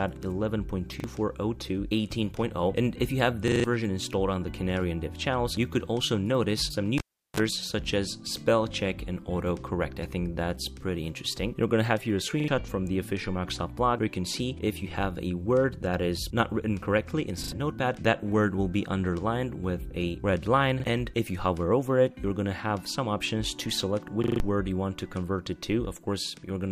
11.2402, 18.0. And if you have this version installed on the Canary and Dev channels, you could also notice some new such as spell check and auto correct. I think that's pretty interesting. You're gonna have here a screenshot from the official Microsoft blog where you can see if you have a word that is not written correctly inside Notepad, that word will be underlined with a red line. And if you hover over it, you're gonna have some options to select which word you want to convert it to. Of course, you're gonna